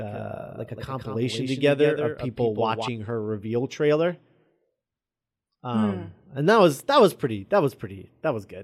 like uh like a compilation together of people watching her reveal trailer. Um mm. and that was that was pretty that was pretty that was good.